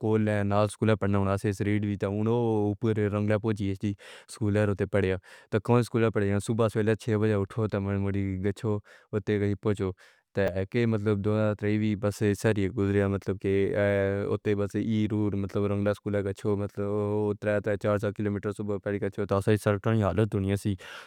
کوہل نال اسکول پڑھنا چاہیے، سریرہ بھی تے اوہو پورے رنگ لے پوجھی اسٹی اسکول اور تے پڑھیا تاکہ اسکولا پڑھیں، صبح سوہرے چھ بجے اٹھو تے مڑی گچھو، اُتے گئے پہنچو تے کے مطلب دونا تریوی بس سر ایک گزریا مطلب کے اے اُتے بس مطلب رنگلا اسکول گچھو مطلب ترے تر چار سو کلومیٹرز صبح پہلی گچھو تاسے سرکنی حالت دنیا سی